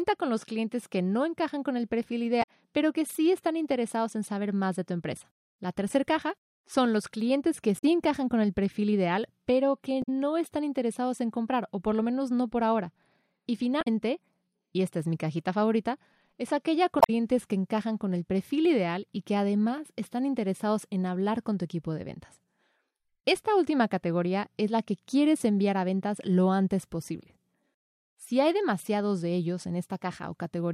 cuenta con los clientes que no encajan con el perfil ideal, pero que sí están interesados en saber más de tu empresa. La tercera caja son los clientes que sí encajan con el perfil ideal, pero que no están interesados en comprar, o por lo menos no por ahora. Y finalmente, y esta es mi cajita favorita, es aquella con clientes que encajan con el perfil ideal y que además están interesados en hablar con tu equipo de ventas. Esta última categoría es la que quieres enviar a ventas lo antes posible. Si hay demasiados de ellos en esta caja o categoría